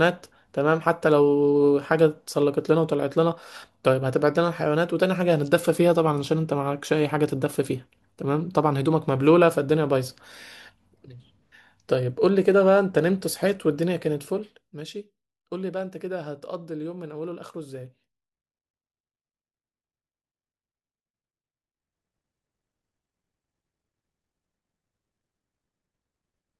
تمام حتى لو حاجه اتسلقت لنا وطلعت لنا طيب هتبعد لنا الحيوانات وتاني حاجه هنتدفى فيها طبعا عشان انت معكش اي حاجه تتدفى فيها تمام طبعا هدومك مبلوله فالدنيا بايظه طيب قول لي كده بقى انت نمت صحيت والدنيا كانت فل ماشي قول لي بقى انت كده هتقضي اليوم من اوله لاخره ازاي